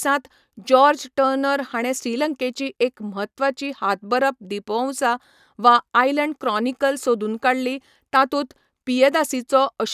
George Turner हाणें श्रीलंकेची एक म्हत्वाची हातबरप दीपवंसा, वा 'आयलंड क्रॉनिकल' सोदून काडली, तातूंत पियदासीचो